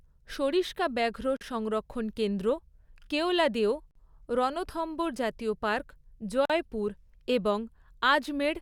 সরিসকা ব্যাঘ্র সংরক্ষণ কেন্দ্র, কেওলাদেও, রনথম্বোর জাতীয় পার্ক, জয়পুর এবং আজমেঢ়